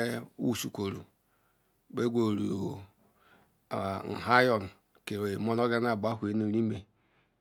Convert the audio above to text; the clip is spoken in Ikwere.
nrenu be guru ha iron ki le nelou gaga na abawa nu irieme